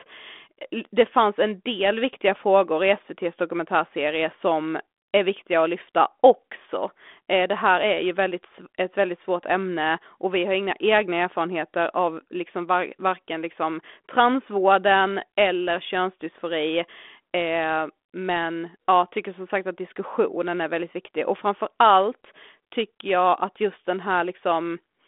det fanns en del viktiga frågor i SVTs dokumentärserie som är viktiga att lyfta också. Eh, det här är ju väldigt, ett väldigt svårt ämne och vi har inga egna erfarenheter av liksom var, varken liksom transvården eller könsdysfori. Eh, men jag tycker som sagt att diskussionen är väldigt viktig och framför allt tycker jag att just den här liksom,